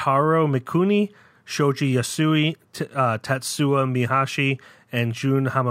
Rentaro Mikuni, Shoji Yasui, T- uh, Tatsuya Mihashi, and Jun